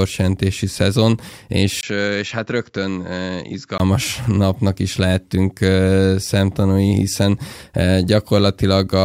gyorsentési szezon, és, e, és hát rögtön e, izgalmas napnak is lehettünk e, szemtanúi, hiszen e, gyakorlatilag a,